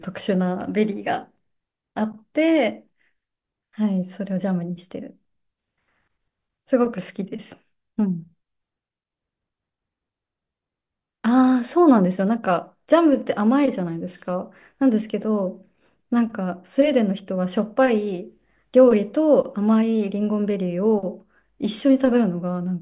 特殊なベリーがあって、はい、それをジャムにしてる。すごく好きです。うん。ああ、そうなんですよ。なんか、ジャムって甘いじゃないですか。なんですけど、なんか、スウェーデンの人はしょっぱい料理と甘いリンゴンベリーを一緒に食べるのが、なん